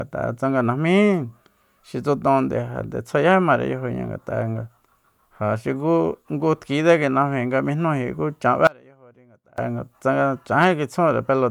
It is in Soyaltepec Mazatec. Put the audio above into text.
ngat'a'e tsanga najmíji xi tsoton nde tsjuayají mare yajoña ngat'a'e nga ja xuku ngu tkitse kui najmíi nga mijnúji ku chan b'ére nga tsanga chanjí kitsunre pelota